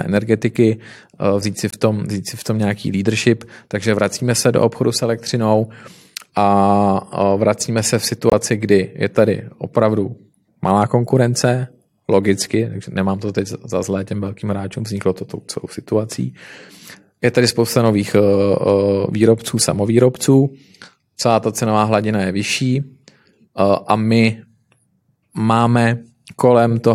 energetiky, vzít si, v tom, vzít si v tom nějaký leadership, takže vracíme se do obchodu s elektřinou a vracíme se v situaci, kdy je tady opravdu malá konkurence, logicky, takže nemám to teď za zlé těm velkým hráčům, vzniklo to tou celou situací. Je tady spousta nových výrobců, samovýrobců, celá ta cenová hladina je vyšší a my máme kolem toho